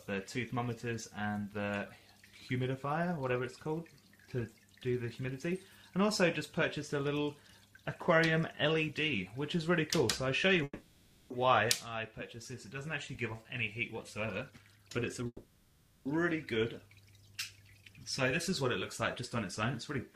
the two thermometers and the humidifier, whatever it's called, to do the humidity and also just purchased a little aquarium LED, which is really cool. So I'll show you why I purchased this. It doesn't actually give off any heat whatsoever, but it's a really good... So this is what it looks like just on its own. It's really